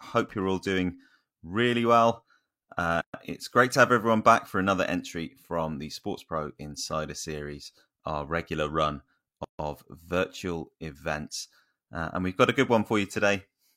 Hope you're all doing really well. Uh, it's great to have everyone back for another entry from the Sports Pro Insider Series, our regular run of virtual events. Uh, and we've got a good one for you today.